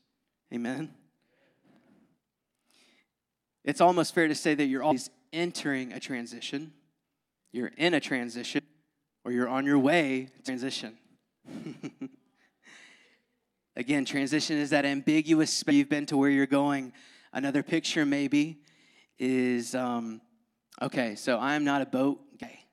Amen? It's almost fair to say that you're always entering a transition, you're in a transition, or you're on your way to transition. Again, transition is that ambiguous space you've been to where you're going. Another picture, maybe, is um, Okay, so I am not a boat guy.